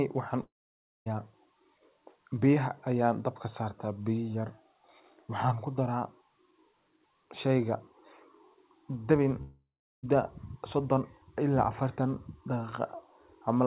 waxaan biyaha ayan dabka sarta biya yar waxaan kudara shayga dabin muda sodan ila afartan daqiiqa camal